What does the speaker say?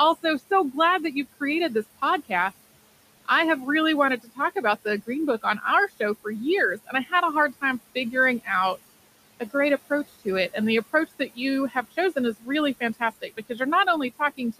also so glad that you've created this podcast. I have really wanted to talk about the Green Book on our show for years, and I had a hard time figuring out a great approach to it. And the approach that you have chosen is really fantastic because you're not only talking to